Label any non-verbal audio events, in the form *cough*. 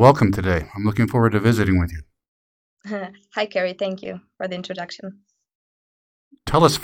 welcome today. I'm looking forward to visiting with you. *laughs* Hi, Kerry. Thank you for the introduction. Tell us,